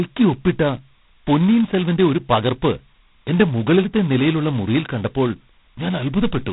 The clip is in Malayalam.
കൽക്കി ഒപ്പിട്ട പൊന്നിയിൻ സെൽവന്റെ ഒരു പകർപ്പ് എന്റെ മുകളിലെത്തെ നിലയിലുള്ള മുറിയിൽ കണ്ടപ്പോൾ ഞാൻ അത്ഭുതപ്പെട്ടു!